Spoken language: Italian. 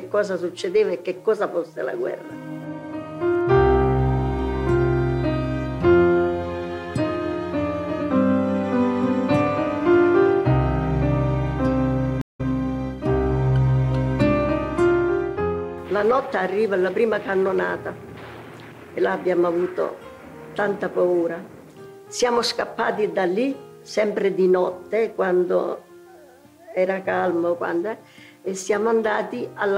cosa succedeva e che cosa fosse la guerra. La notte arriva la prima cannonata e là abbiamo avuto tanta paura. Siamo scappati da lì sempre di notte quando era calmo quando, e eh, siamo andati alla